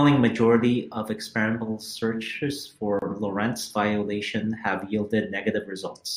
majority of experimental searches for Lorentz violation have yielded negative results.